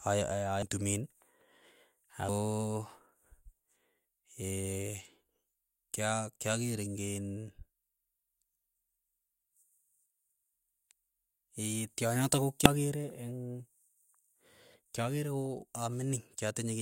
aya- ya- ya- tumin ako kya kyakeer eng' in tyonyotok ko kyakere eng' kyakere ko amining, kyatinye